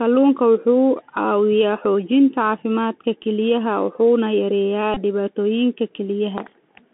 Kalluunku wuxuu caawiyaa xoojinta caafimaadka kelyaha wuxuuna yareeyaa dhibaatooyinka kelyaha.